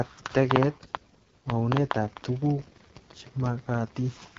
teket| mwounetab tuguk chemagatin